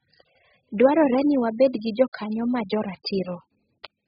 Dwarore ni wabed gi jokanyo ma joratiro.